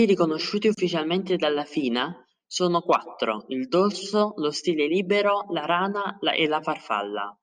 riconosciuti ufficialmente dalla FINA sono quattro: il dorso, lo stile libero, la rana e la farfalla.